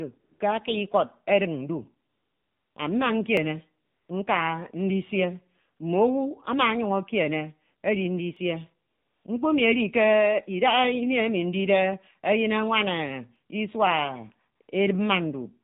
ke aki ikọd eden ndu, ami mma nkiene nka ndisie mme owu ema enyuñ ekiene edi ndisie mkpo emi edi ke idaha ini emi ndide eyuñ owan isua edip ma dup